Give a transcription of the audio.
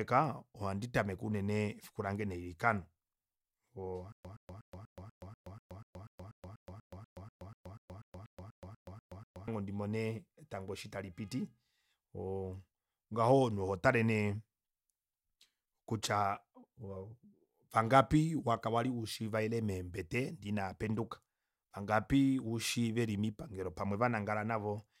nditameka ohandi tameke unene efiku lange nelikano natango omito ndimone etango eshi talipiti ngaho omunhu ohotale nee kutya vangapi wali ushi vaile meembete ndee inaapenduka vangapi vangapi ushi veli miipangelo pamwe vanangala ndee